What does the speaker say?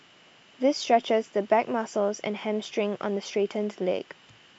this stretches the back muscles and hamstring on the straightened leg